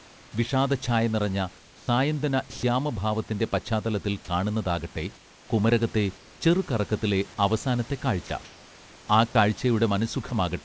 വിഷാദച്ഛായ നിറഞ്ഞ സായന്തന ശ്യാമഭാവത്തിന്റെ പശ്ചാത്തലത്തിൽ കാണുന്നതാകട്ടെ കുമരകത്തെ ചെറുകറക്കത്തിലെ അവസാനത്തെ കാഴ്ച ആ കാഴ്ചയുടെ മനസ്സുഖമാകട്ടെ